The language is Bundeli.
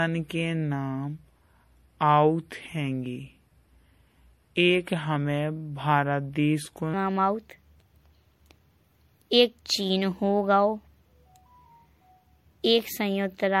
के नाम आउथ हैंगे। एक हमे भारत देश को नाम आउथ एक चीन हो गओ। एक संयुक्त